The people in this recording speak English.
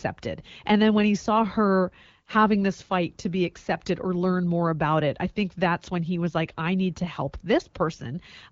accepted. And then when he saw her having this fight to be accepted or learn more about it, I think that's when he was like, I need to help this person